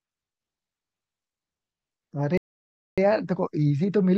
अरे यार देखो इजी तो मिले